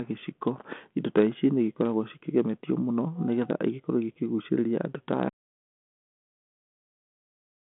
gĩciko. Indo ta ici nĩ igĩkoragwo cikĩgemetio mũno, nĩgetha igĩkorwo igĩkĩgucĩrĩria andũ ta aya.